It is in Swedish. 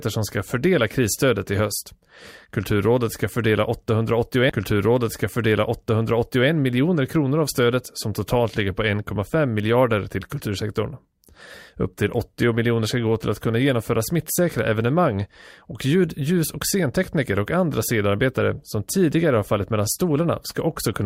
som ska fördela krisstödet i höst. Kulturrådet ska fördela 881 miljoner kronor av stödet som totalt ligger på 1,5 miljarder till kultursektorn. Upp till 80 miljoner ska gå till att kunna genomföra smittsäkra evenemang och ljud-, ljus och scentekniker och andra scenarbetare som tidigare har fallit mellan stolarna ska också kunna